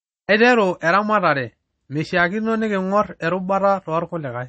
Aiteru eramatare, meshiakino nekingor erubata toorkulikae.